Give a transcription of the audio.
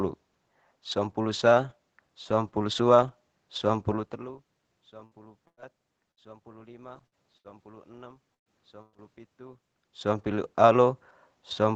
Suampulu sa suampulu sua suampulu telu suampulu pat suampulu lima suampulu enem suampulu pitu suampulu alo